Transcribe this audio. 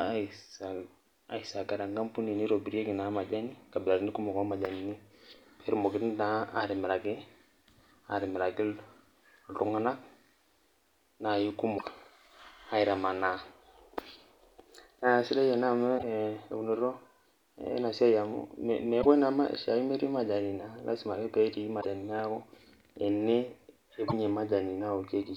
aisag tenkampuni nitobirunyeki na majani nkabilaitin kumok omajani netumoki na atimiraki ltunganak nai kumok aitamanaa na aisaidai ena eunoto enasiai amu meokoi na shai nemetii majani lasima ake petii majani neaku ene epukunye majani naokieki